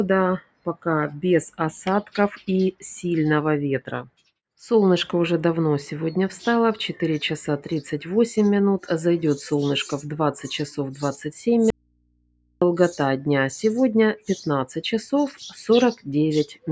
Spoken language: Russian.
пока без осадков и сильного ветра. Солнышко уже давно сегодня встало в 4 часа 38 минут, зайдет солнышко в 20 часов 27 Долгота дня сегодня 15 часов 49